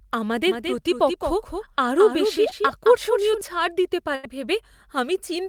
আমাদের প্রতিপক্ষ আরও বেশি আকর্ষণীয় ছাড় দিতে পারে ভেবে আমি